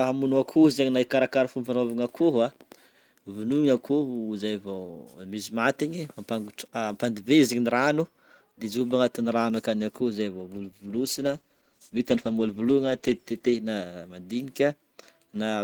hamono akoho zegny na hikarahakaraha fomba fagnanovagna akoho a, vonoiny akoho zay vao izy maty igny, ampangotr- ampandivezigny ny rano de ajobo agnatin'ny rano aka ny akoho zay vao volovolosigna, vita ny famolovologna, tetitetehina madinika na